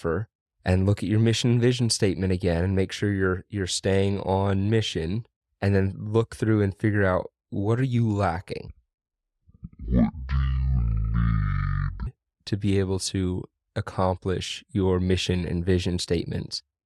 and look at your mission vision statement again and make sure you're you're staying on mission and then look through and figure out what are you lacking? What do you need to be able to accomplish your mission and vision statements?